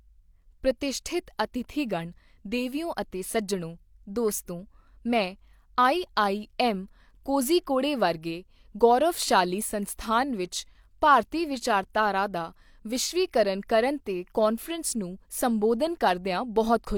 ਪ੍ਰਤਿਸ਼ਠਿਤ ਅਤਿਥੀਗਣ, ਦੇਵੀਓ ਅਤੇ ਸੱਜਣੋਂ, ਦੋਸਤੋ, ਮੈਂ ਆਈਆਈਐੱਮ ਕੋਜ਼ੀਕੋੜੇ ਵਰਗੇ ਗੌਰਵਸ਼ਾਲੀ ਸੰਸਥਾਨ ਵਿੱਚ ਭਾਰਤੀ ਵਿਚਾਰਧਾਰਾ ਦਾ ਵਿਸ਼ਵੀਕਰਨ ਕਰਨ ਤੇ ਕਾਨਫਰੰਸ ਨੂੰ ਸੰਬੋਧਨ ਕਰਦਿਆਂ ਬਹੁਤ